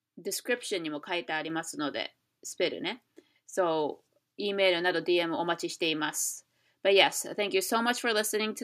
email など DM お待ちしています。But yes, thank you so much for listening